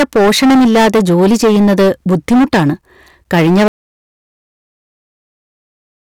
പോഷണമില്ലാതെ ജോലി ചെയ്യുന്നത് ബുദ്ധിമുട്ടാണ്, കഴിഞ്ഞ